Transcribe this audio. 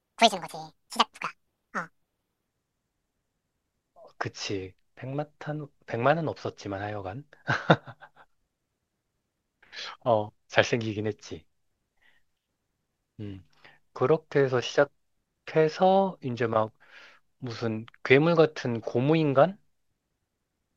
구해주는 거지. 시작부가. 어, 그치. 백마탄, 백만은 없었지만 하여간. 어, 잘생기긴 했지. 음. 그렇게 해서 시작해서 이제 막 무슨 괴물 같은 고무인간?